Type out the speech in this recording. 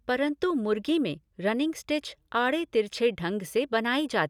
परंतु मुर्गी में रनिंग स्टिच आड़े तिरछे ढंग से बनाई जाती